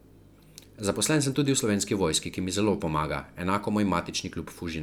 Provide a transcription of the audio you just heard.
Zaposlen sem tudi v slovenski vojski, ki mi zelo pomaga, enako moj matični klub Fužinar.